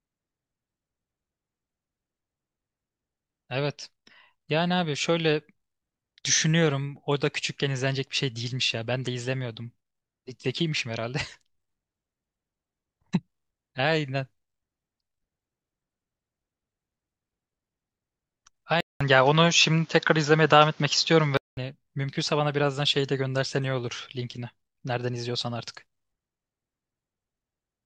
evet. Yani abi şöyle düşünüyorum. O da küçükken izlenecek bir şey değilmiş ya. Ben de izlemiyordum. Zekiymişim herhalde. Aynen. Aynen ya onu şimdi tekrar izlemeye devam etmek istiyorum ve hani mümkünse bana birazdan şeyi de göndersen iyi olur linkini. Nereden izliyorsan artık.